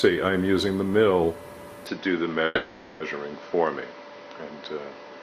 see, I'm using the mill to do the measuring for me, and uh, obviously it's very